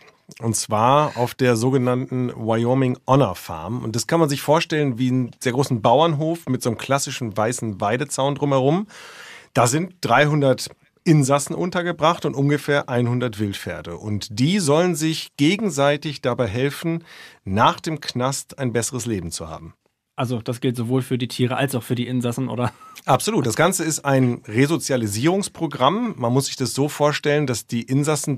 Und zwar auf der sogenannten Wyoming Honor Farm. Und das kann man sich vorstellen wie einen sehr großen Bauernhof mit so einem klassischen weißen Weidezaun drumherum. Da sind 300 Insassen untergebracht und ungefähr 100 Wildpferde. Und die sollen sich gegenseitig dabei helfen, nach dem Knast ein besseres Leben zu haben. Also das gilt sowohl für die Tiere als auch für die Insassen, oder? Absolut. Das Ganze ist ein Resozialisierungsprogramm. Man muss sich das so vorstellen, dass die Insassen